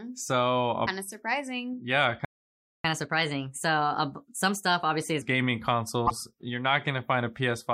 So uh, kind of surprising. Yeah, kind of surprising. So uh, some stuff obviously is gaming consoles. You're not going to find a PS5